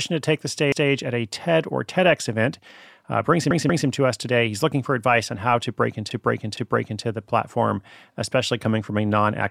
to take the stage at a TED or TEDx event uh, brings him to us today. He's looking for advice on how to break into the platform, especially coming from a non